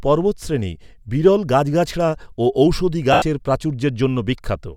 পর্বতশ্রেণী বিরল গাছগাছড়া ও ঔষধি গাছের প্রাচুর্যের জন্য বিখ্যাত।